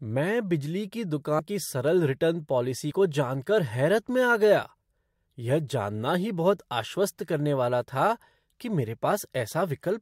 मैं बिजली की दुकान की सरल रिटर्न पॉलिसी को जान कर हैरत में आ गया, यह जानना ही बहुत आश्वस्त करने वाला था कि मेरे पास ऐसा विकल्प